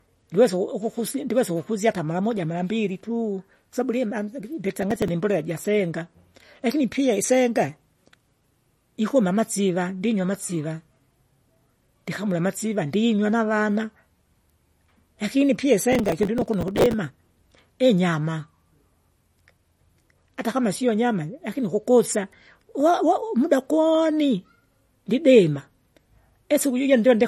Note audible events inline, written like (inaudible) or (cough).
Diwesa u- ukukusi ndiwesa ukukuzia hata maramoja marambili tu, kwasabu lwima (hesitation) ndisangasye nimbombolea jasenga. Laki pia isenga! jikuma amasiva ndinywa amasiva, ndikamula amasiva ndinywa navana, lakini pia iseka ikindinokuno ukudima. inyama, atakama sio nyama, lakini kukusa, uwo- uwo- umuda gooni, ndibima, esiku jijo ndio